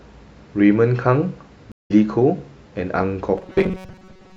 Raymond Kang Billy Koh and Ang Kok Peng